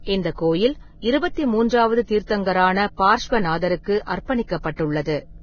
இந்த கோயில் இருபத்தி மூன்றாவது தீர்த்தங்கரான பார்ஷ்வநாதருக்கு அர்ப்பணிக்கப்பட்டுள்ளது.